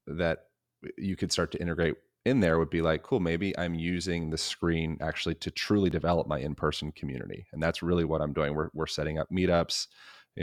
that you could start to integrate in there would be like, cool, maybe I'm using the screen actually to truly develop my in-person community. And that's really what I'm doing. We're, we're setting up meetups, you